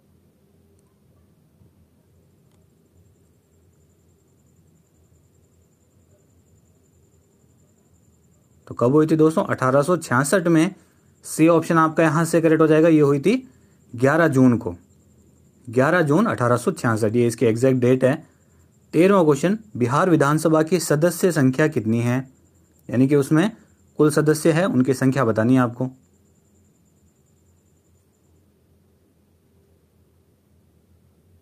तो कब हुई थी दोस्तों अठारह में सी ऑप्शन आपका यहाँ से करेक्ट हो जाएगा ये हुई थी 11 जून को 11 जून अठारह ये इसकी एग्जैक्ट डेट है तेरहवा क्वेश्चन बिहार विधानसभा की सदस्य संख्या कितनी है यानी कि उसमें कुल सदस्य है उनकी संख्या बतानी है आपको